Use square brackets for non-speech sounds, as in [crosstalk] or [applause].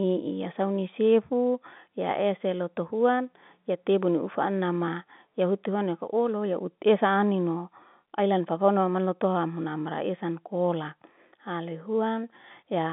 ya sauni sefu ya ese lotu huan ya tebuni uf anama, ya hute huan ya ukuholo ya ut esa aninni ai lan fafono malato hamra esam kol. [hesitation] Loy huan ya